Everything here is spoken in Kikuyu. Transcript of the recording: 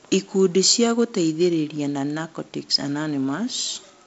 Ikundi cia gũteithĩrĩria ta Narcotics Anonymous